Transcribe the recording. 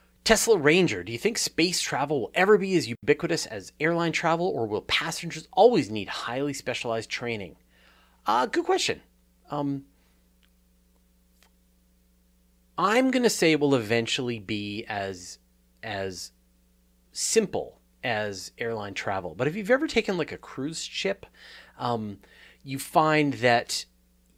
Tesla Ranger, do you think space travel will ever be as ubiquitous as airline travel, or will passengers always need highly specialized training? Uh, good question. Um, I'm going to say it will eventually be as as simple as airline travel. But if you've ever taken like a cruise ship, um, you find that